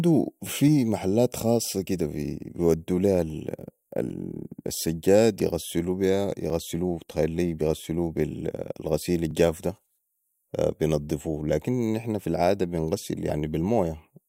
عندو في محلات خاصة كده بودو ليها السجاد يغسلو بيها يغسلو اتخيلي بي الغسيل الجاف ده بنضفو لكن نحن في العاده بنغسل بي المويه